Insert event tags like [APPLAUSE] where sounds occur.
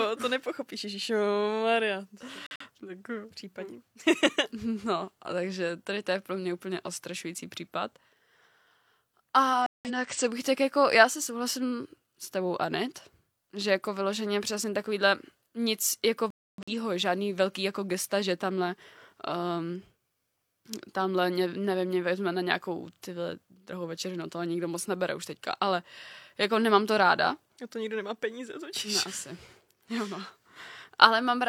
to nepochopíš, Ježíšu, Maria. Děkuju. Případně. [LAUGHS] no, a takže tady to je pro mě úplně ostrašující případ. A jinak, co bych tak jako, já se souhlasím s tebou, Anet, že jako vyloženě přesně takovýhle nic jako velkýho, žádný velký jako gesta, že tamhle um, tamhle, nevím, mě vezme na nějakou tyhle drahou večeři, no to nikdo moc nebere už teďka, ale jako nemám to ráda. A to nikdo nemá peníze, totiž. No asi, jo no. Ale mám